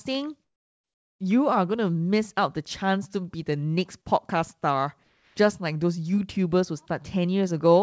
you are going to miss out the chance to be the next podcast star. Just like those YouTubers who start 10 years ago,